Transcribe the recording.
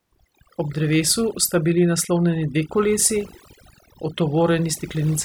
Ob drevesu sta bili naslonjeni dve kolesi, otovorjeni s steklenicami